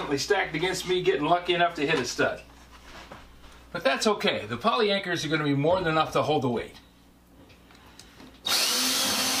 stacked against me getting lucky enough to hit a stud. But that's okay. The poly anchors are going to be more than enough to hold the weight.